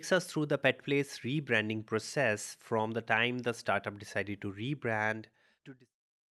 us through the PetPlate rebranding process from the time the startup decided to rebrand to deciding